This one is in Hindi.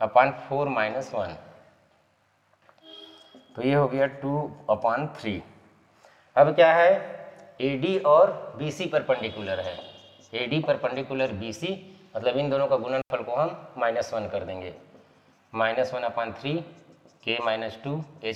अपॉन फोर माइनस वन तो ये हो गया टू अपॉन थ्री अब क्या है ए डी और बी सी परपेंडिकुलर है A D perpendicular B C मतलब इन दोनों का गुणनफल को हम माइनस वन कर देंगे minus one upon three k minus two H